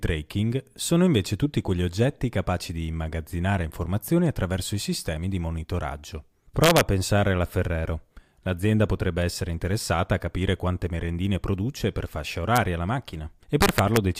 tracking sono invece tutti quegli oggetti capaci di immagazzinare informazioni attraverso i sistemi di monitoraggio. Prova a pensare alla Ferrero. L'azienda potrebbe essere interessata a capire quante merendine produce per fascia oraria la macchina e per farlo decide